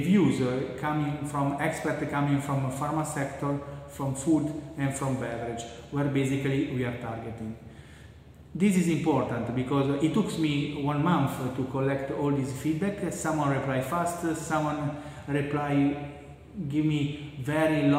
views uh, coming from expert coming from pharma sector, from food and from beverage, where basically we are targeting. This is important because it took me one month to collect all this feedback. Someone reply fast, someone reply, give me very